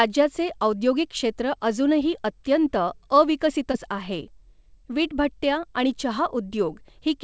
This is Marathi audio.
राज्याचे औद्योगिक क्षेत्र अजूनही अत्यंत अविकसितच आहे, विटभट्ट्या आणि चहा उद्योग ही